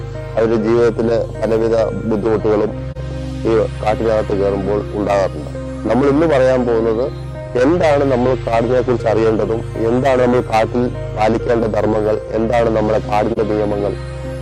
അവരുടെ ജീവിതത്തിൽ പലവിധ ബുദ്ധിമുട്ടുകളും ഈ കാട്ടിനകത്ത് കയറുമ്പോൾ ഉണ്ടാകാറുണ്ട് നമ്മൾ ഇന്ന് പറയാൻ പോകുന്നത് എന്താണ് നമ്മൾ കാടിനെ കുറിച്ച് അറിയേണ്ടതും എന്താണ് നമ്മൾ കാട്ടിൽ പാലിക്കേണ്ട ധർമ്മങ്ങൾ എന്താണ് നമ്മുടെ കാടിന്റെ നിയമങ്ങൾ